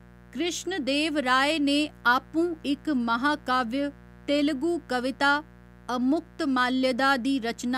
कृश्ण देव राय ने आपूं इक महाकाव्य तेलुगु कविता अमुक्तमाल्यदा दी रचना